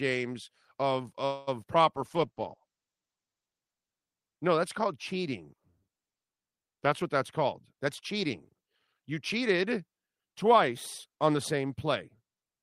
James, of of proper football. No, that's called cheating. That's what that's called. That's cheating. You cheated twice on the same play.